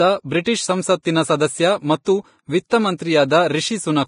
British ಸಂಸತ್ತಿನ ಸದಸ್ಯ ಮತ್ತು ವಿತ್ತ ಮಂತ್ರಿಯಾದ ರಿಷಿ ಸುನಕ್ರ